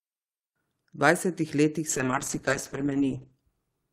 V dvajsetih letih se marsikaj spremeni.